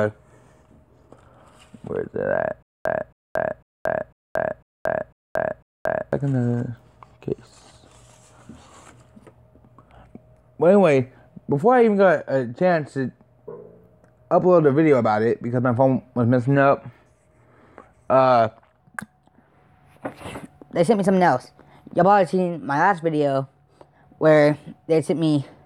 where's that at? back in the case. Well, anyway, before I even got a chance to upload a video about it because my phone was messing up, uh, they sent me something else. Y'all probably seen my last video where they sent me